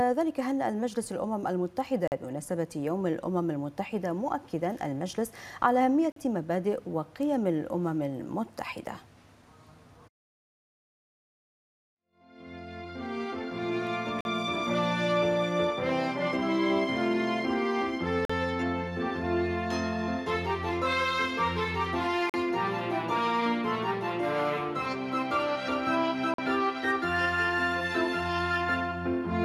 ذلك هنأ المجلس الأمم المتحدة بمناسبة يوم الأمم المتحدة مؤكدا المجلس على أهمية مبادئ وقيم الأمم المتحدة